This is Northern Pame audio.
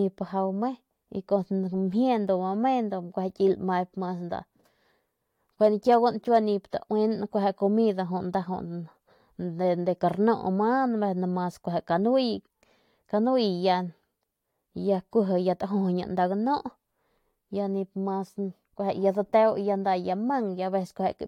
xinkijian canuyi tlejenan nda ganu kueje ya dateu nda